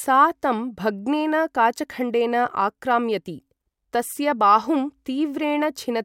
सा तं भग्नेन काचखण्डेन आक्राम्यति, तस्य बाहुं तीव्रेण छिनत्ति।